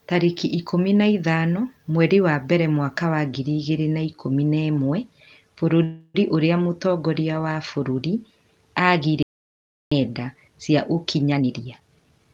tarĩki ikũmi na ithano mweri wa mbere mwaka wa ngiri igĩrĩ na ikũmi na ĩmwe Bũrũri ũrĩa mũtongoria wa bũrũri aagirĩtie ngenda cia ũkinyanĩria